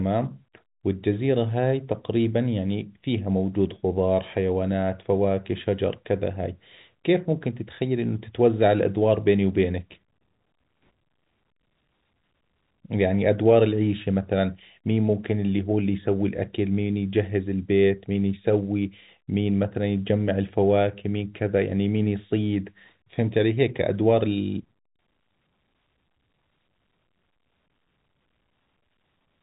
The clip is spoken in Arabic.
تمام؟ والجزيرة هاي تقريبا يعني فيها موجود خضار حيوانات فواكه شجر كذا هاي كيف ممكن تتخيل إنه تتوزع الأدوار بيني وبينك؟ يعني أدوار العيشة مثلا مين ممكن اللي هو اللي يسوي الأكل مين يجهز البيت مين يسوي مين مثلا يجمع الفواكه مين كذا يعني مين يصيد فهمت علي هيك أدوار